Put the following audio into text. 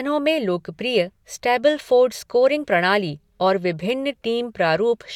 में लोकप्रिय Stableford scoring प्रणाली और विभिन्न टीम प्रारूप